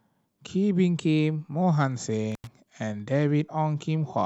Kee Bee Khim Mohan Singh and David Ong Kim Huat